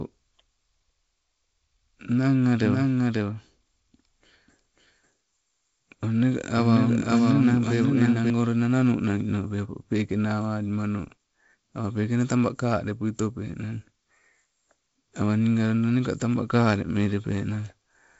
alewa, o ne awa, ang nee nang peepo anango loida nanu nanui nau peepo, pekee nawalimano? Awa peke nee taba kale putopenang? Awa ninga neeka taba kalemelepe.